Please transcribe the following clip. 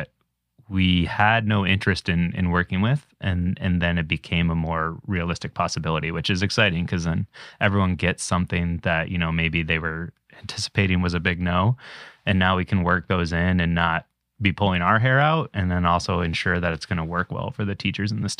we had no interest in in working with and and then it became a more realistic possibility which is exciting because then everyone gets something that you know maybe they were anticipating was a big no and now we can work those in and not be pulling our hair out and then also ensure that it's going to work well for the teachers and the